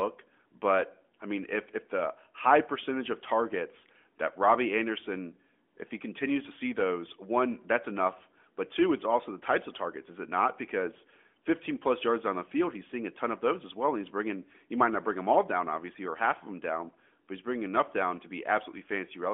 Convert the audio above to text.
look, but I mean, if if the high percentage of targets that Robby Anderson, if he continues to see those, one, that's enough, but two, it's also the types of targets, is it not? Because 15 plus yards on the field, he's seeing a ton of those as well, and he's bringing. He might not bring them all down, obviously, or half of them down, but he's bringing enough down to be absolutely fantasy